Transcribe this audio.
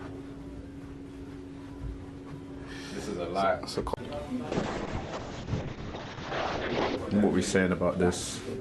This is a lie. So, so what we saying about this.